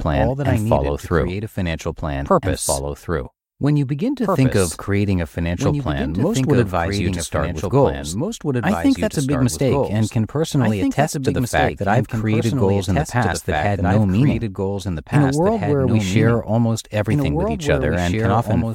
all that I needed to create a financial plan and follow through. Purpose. When you begin to think of creating a financial plan, most would advise you to start with goals. I think that's a big mistake and can personally attest to the fact that I've created goals in the past that had no meaning. In a world where we share almost